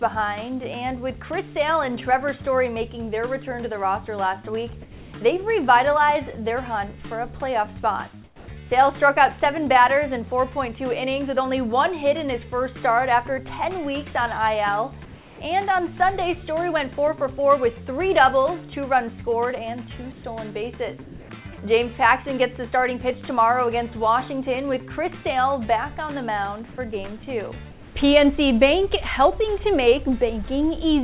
behind, and with Chris Sale and Trevor Story making their return to the roster last week, they've revitalized their hunt for a playoff spot. Sale struck out seven batters in 4.2 innings with only one hit in his first start after 10 weeks on IL, and on Sunday, Story went 4 for 4 with 3 doubles, 2 runs scored, and 2 stolen bases. James Paxton gets the starting pitch tomorrow against Washington with Chris Sale back on the mound for Game 2. PNC Bank helping to make banking